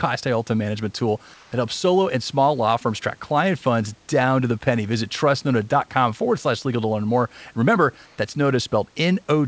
IOLTA management tool that helps solo and small law firms track client funds down to the penny. Visit trustnota.com forward slash legal to learn more. And remember, that's Nota spelled